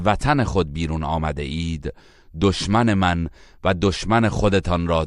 وطن خود بیرون آمده اید دشمن من و دشمن خودتان را